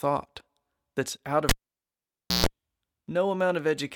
thought that's out of No amount of education